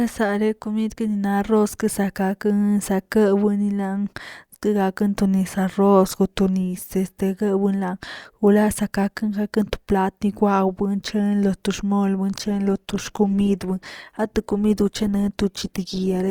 Tesare komid kenina rroz kesakakeni sakawenila sikgakan to nisa rroz go to nisan guwelinan wlasa gak gakan to plat wao buenchalr lo to xmolbuin chen lo to xkomid wen, to komid chene wen to chekgya